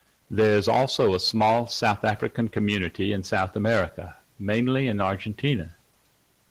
There is also a small South African community in South America, mainly in Argentina.